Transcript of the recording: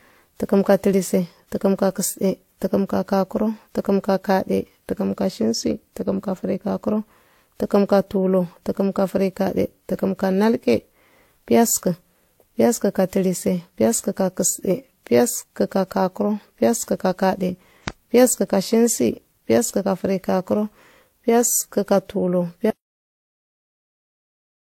tugumka kalise tugumka kakisde tugumka kaga tugumka kagade tugumka shensi tugumka girgakuro tugumka tulur tugumka grigade tugumka nalge piyasku piyasku ka kalise piyasku ka kakisde piyasku ka kaga piyasku ka kagade piyasku ka shensi piyasku ka girgakuro piyasku ka tulur piyasku nalge,,